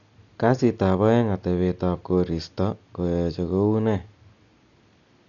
kassit ab oeng atebtab koristo koyoche koune